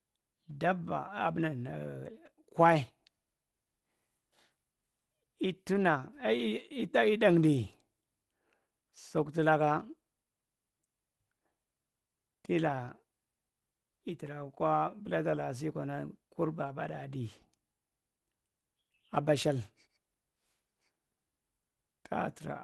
Daɓa aɓalann kwai itina lɗtɗanndi soctulaka kila’a kitra kwa pilata naka si kana kur babadda addi abashil taatra